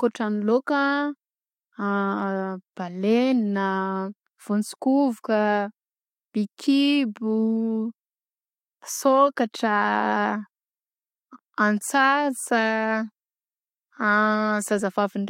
ankoatran'ny laoka a baleina a, vaontsokovoka, bikibo, sôkatra a, antsantsa a,